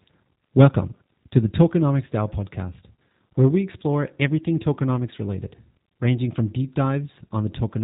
Welcome to the Tokenomics DAO podcast, where we explore everything tokenomics related, ranging from deep dives on the tokenomics